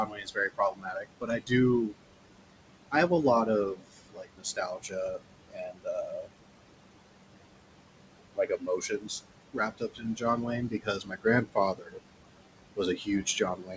Wayne is very problematic, but I do. I have a lot of like nostalgia and uh like emotions wrapped up in John Wayne because my grandfather was a huge John Wayne